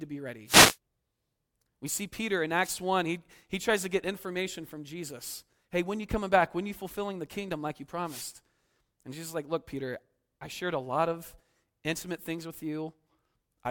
to be ready. We see Peter in Acts 1, he, he tries to get information from Jesus. Hey, when you coming back? When you fulfilling the kingdom like you promised? And Jesus is like, Look, Peter, I shared a lot of intimate things with you.